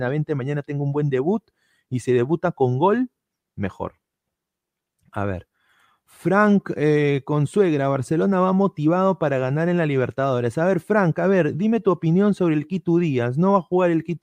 Benavente mañana tenga un buen debut y si debuta con gol, mejor. A ver, Frank eh, Consuegra, Barcelona va motivado para ganar en la Libertadores. A ver, Frank, a ver, dime tu opinión sobre el Quito Díaz. No va a jugar el Quito